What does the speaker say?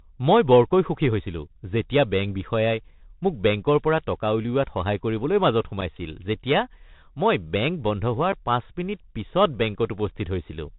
মই বৰকৈ সুখী হৈছিলো যেতিয়া বেংক বিষয়াই মোক বেংকৰ পৰা টকা উলিওৱাত সহায় কৰিবলৈ মাজত সোমাইছিল যেতিয়া মই বেংক বন্ধ হোৱাৰ ৫ মিনিট পিছত বেংকত উপস্থিত হৈছিলো।